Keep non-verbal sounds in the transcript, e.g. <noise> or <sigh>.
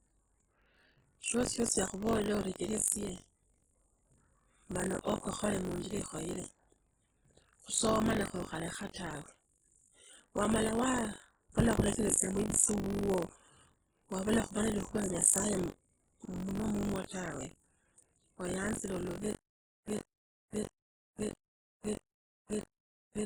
shiosi shiosi shio akhubola orecheresie, mano ukukhole khuinjila ikhoile khusoma nakho khandi ukhalekha tawe, wamala khureka khurekelesia muibusi wuwo wabula khuwa ne likhuwa lwa nyasaye <hesitation> mumunwa mumwo tawe oyanze lubile